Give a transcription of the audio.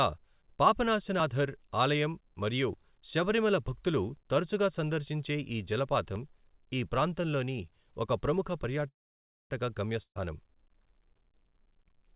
పాపనాసనథర్ ఆలయం మరియు శబరిమల భక్తులు తరచుగా సందర్శించే ఈ జలపాతం, ఈ ప్రాంతంలోని ఒక ప్రముఖ పర్యాటక గమ్యస్థానం.